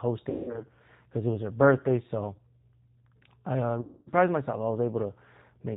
hosted because it was her birthday. So I uh, surprised myself. I was able to make